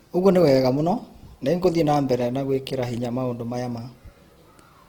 ũguo nĩ wega mũno. Nĩ ngũthie na mbere na gwĩkĩra hinya maũndũ maya ma